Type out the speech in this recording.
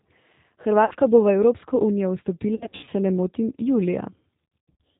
Hrvaška bo v Evropsko unijo vstopila, če se ne motim, julija.